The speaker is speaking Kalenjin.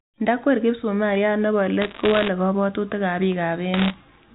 Nda kwer kipsumariat nebo let kowale kabwatutik ab piik ab emet